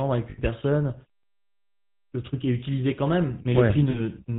avec personnes. Le truc est utilisé quand même, mais les prix ne,